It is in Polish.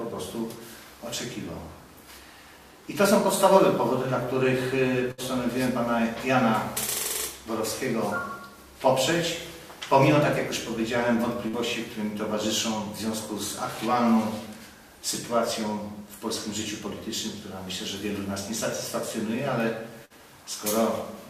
prostu oczekiwał. I to są podstawowe powody, dla których y, postanowiłem Pana Jana Borowskiego poprzeć, pomimo, tak jak już powiedziałem, wątpliwości, które mi towarzyszą w związku z aktualną sytuacją w polskim życiu politycznym, która myślę, że wielu nas nie satysfakcjonuje, ale skoro